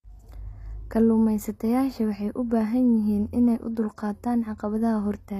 Kalumestayasha waxay u baahan yihiin inay u dulqaataan caqabadaha hortaagan.